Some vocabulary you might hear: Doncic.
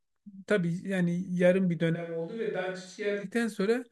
tabii yani yarım bir dönem oldu ve Doncic geldikten sonra